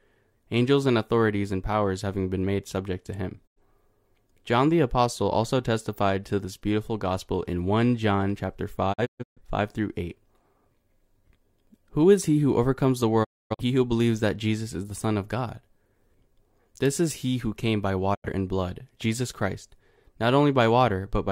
angels and authorities and powers having been made subject to him. John the apostle also testified to this beautiful gospel in 1 John chapter 5, 5 through 8. Who is he who overcomes the world but he who believes that Jesus is the Son of God? This is he who came by water and blood, Jesus Christ, not only by water, but by